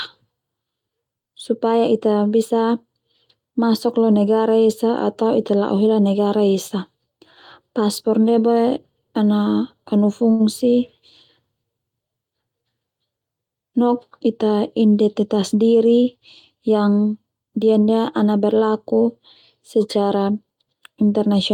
supaya Ita bisa masok lo negara esa atau Ita Lao Hela negara esa, pasword ndia boe ana kanu fungsi Nok Ita identitas diri yang ndia ana berlaku secara